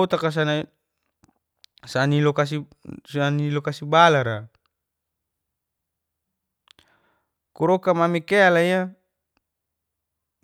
babotaka sa sanilokasi balara, kuroka mami kelia